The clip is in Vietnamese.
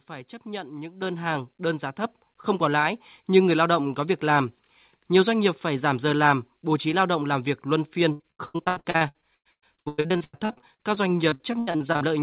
phải chấp nhận những đơn hàng, đơn giá thấp, không có lãi, nhưng người lao động có việc làm – nhiều doanh nghiệp phải giảm giờ làm, bố trí lao động làm việc luân phiên, không tăng ca. Với đơn giá thấp, các doanh nghiệp chấp nhận giảm lợi